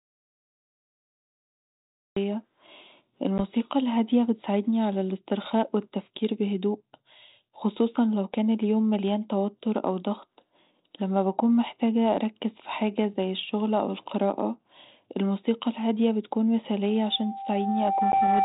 زي الكلاسيكية. الموسيقى الهادية بتساعدني على الاسترخاء والتفكير بهدوء، خصوصًا لو كان اليوم مليان توتر أو ضغط. لما بكون محتاج أركز في حاجة زي الشغل أو القراءة، الموسيقى الهادية بتكون مثالية عشان تساعدني أكون في مود